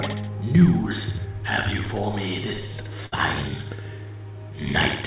what news have you for me this fine night?